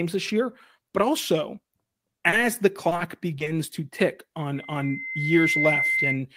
this year, but also as the clock begins to tick on on years left and